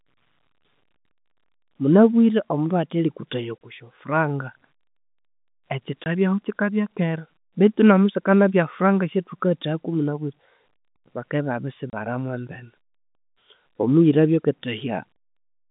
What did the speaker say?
Munabwire omundu hathya alikuthahya okusyofuranga, ekyithabyahu kyikabya kera bethu nomusikanabya furanga syathukayathahayaku munabire bakabya ibabirisibaramo mbene. Omuyira abya akathahya